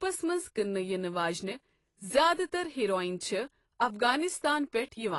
منز كٕننہٕ یِنہٕ واجینہِ زیادٕتر ہیرویِن چھے٘ افغٲنِستان پیٹھٕ یوان